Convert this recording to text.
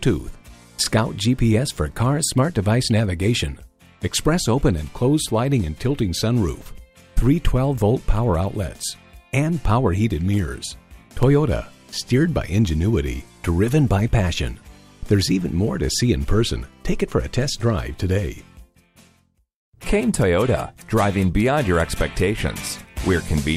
Bluetooth, Scout GPS for car smart device navigation, express open and close sliding and tilting sunroof, three volt power outlets, and power heated mirrors. Toyota, steered by ingenuity, driven by passion. There's even more to see in person. Take it for a test drive today. Cain Toyota, driving beyond your expectations. We're conveniently